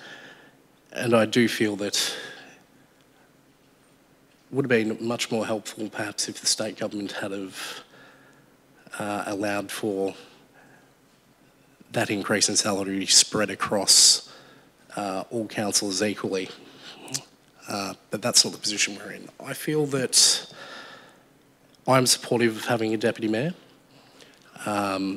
and I do feel that would have been much more helpful perhaps if the state government had have uh, allowed for that increase in salary spread across uh, all councillors equally. Uh, but that's not the position we're in. I feel that I'm supportive of having a deputy mayor, um,